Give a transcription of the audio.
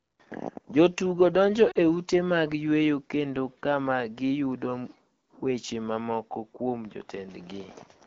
Jotudo donjo e ute mag yueyo kendo kama gi yude mweche mamoko kuom jotend gi.